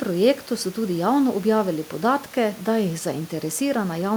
projektu so tudi javno objavili podatke, da jih zainteresirana